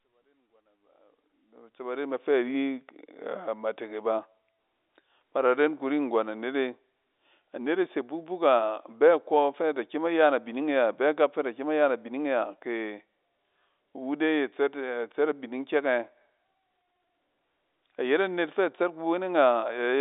se bar en nggↄn a nv ba tsɛ bar en ba fɛ ri mate e ba. Bada ren kuri nggↄn anet e. Anet e se bukbuk a, a bɛ kↄ fɛ ada kyem a ya nabining e a? Abɛ gap fɛ da kyem aya na bining e a? Ke iwu dey a tsɛt kuweneng a? Ayet